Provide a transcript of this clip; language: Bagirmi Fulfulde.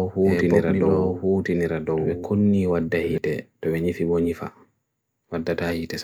Ko hite ngam bulbjiɗe?